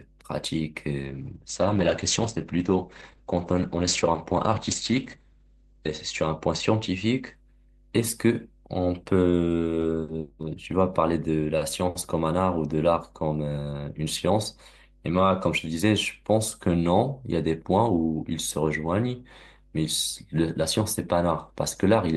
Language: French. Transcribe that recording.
pratique, euh, ça. Mais la question, c'est plutôt quand on, on est sur un point artistique et c'est sur un point scientifique. Est-ce que on peut, tu vois, parler de la science comme un art ou de l'art comme euh, une science? Et moi, comme je te disais, je pense que non. Il y a des points où ils se rejoignent, mais ils- le- la science, c'est pas un art parce que l'art, il est